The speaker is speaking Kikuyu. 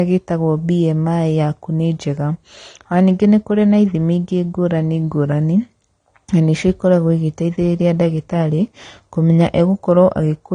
gĩtagwo BMI yaku nĩ njega, ona ningĩ nĩ kũrĩ nathimi ingĩ ngũrani ngũrani, na nĩcio ikoragwo igĩteithĩrĩria ndagĩtarĩ, kũmenya egũkorwo